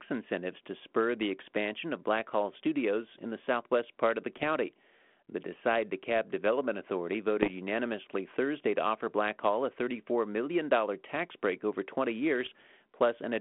incentives to spur the expansion of Blackhall Studios in the southwest part of the county. The Decide DeKalb Development Authority voted unanimously Thursday to offer Blackhall a $34 million tax break over 20 years, plus an